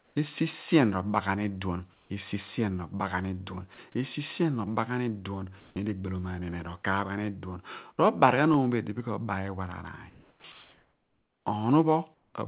esi sien r'oba ghan iduon esi sien r'oba ghan esi sien r'oba ghan iduon mem di egbolom aam iphen r'okaaph ghan iduon ro/bar oomo pho idi bin oba iwalalaany ohnu pho